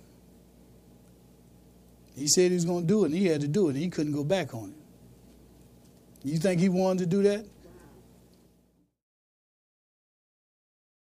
He said he was going to do it, and he had to do it, and he couldn't go back on it. You think he wanted to do that? Man, I got to sacrifice my child.